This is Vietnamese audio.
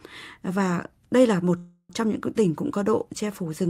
và đây là một trong những tỉnh cũng có độ che phủ rừng